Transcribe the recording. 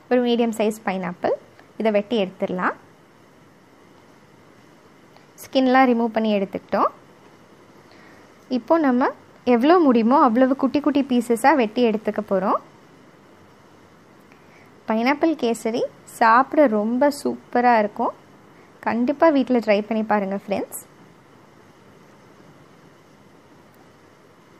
ஒரு medium size pineapple இதை வெட்டி எடுத்துடலாம் ஸ்கின்லாம் ரிமூவ் பண்ணி எடுத்துக்கிட்டோம் இப்போது நம்ம எவ்வளோ முடியுமோ அவ்வளவு குட்டி குட்டி பீசஸாக வெட்டி எடுத்துக்க போகிறோம் பைனாப்பிள் கேசரி சாப்பிட ரொம்ப சூப்பராக இருக்கும் கண்டிப்பாக வீட்டில் ட்ரை பண்ணி பாருங்கள் ஃப்ரெண்ட்ஸ்